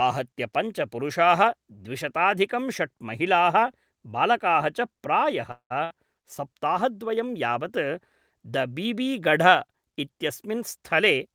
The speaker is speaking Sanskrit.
आहत्य पञ्च पुरुषाः द्विशताधिकं षट् महिलाः बालकाः च प्रायः सप्ताहद्वयं यावत् द बीबीगढ इत्यस्मिन् स्थले